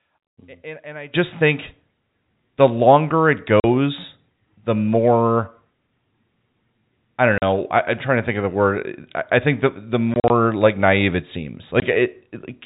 mm-hmm. and and I just think the longer it goes, the more I don't know. I, am trying to think of the word. I, I, think the the more like naive it seems. Like it, like